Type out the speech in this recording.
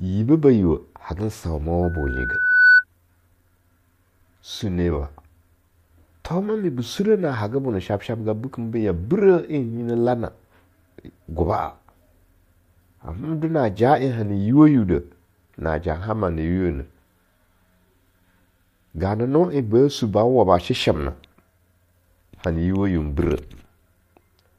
yibeh ba yiu weh hagin saumawa bonyigeh, swe neba, ihoma me ba sureh naa haga bona shabshabga, be keme ya breh en nyi na lana, guba'a amma em do na en hana yinweh yiu deh, na ja hama ne yiu neh, ganano en ba sweh, na waba sheshemna hana yiuwe yiu n breh